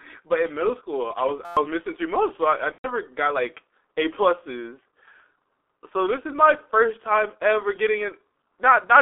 but in middle school I was was missing three months, so I, I never got like A pluses. So this is my first time ever getting an not not